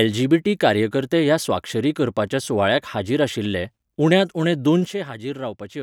LGBT. कार्यकर्ते ह्या स्वाक्षरी करपाच्या सुवाळ्याक हाजीर आशिल्ले, उण्यांत उणे दोनशे हाजीर रावपाची